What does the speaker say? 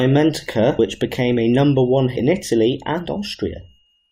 Dimentica, which became a number-one hit in Italy and Austria.